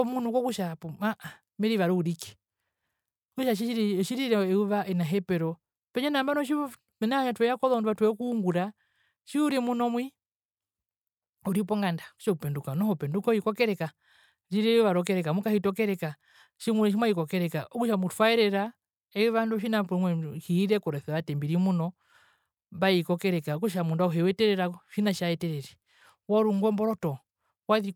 komunu kokutja hapo haaaa merivara ourike okutja tjiri tjiri otjirira euva enahepero pendje nambano tjiu mena rokutja tweya kozondwa twekungura tjiuri munomwi uri ponganda okutja upenduka noho openduka oi kokereka ririre eyuva rokereka amukahita okereka tjimwa tjimwai kokereka okutja mutwaerera eyuvando tjina porumwe hiire koresevate mbiri muno mbai kokereka okutja omundu auhe uyeterera otjina tjaeterere warungu omboroto waziki